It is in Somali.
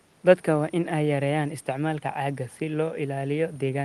Dadka waa in ay yareeyaan isticmaalka caagga si loo ilaaliyo deegaanka.